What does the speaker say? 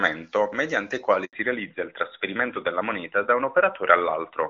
collegamento mediante i quali si realizza il trasferimento della moneta da un operatore all’ altro.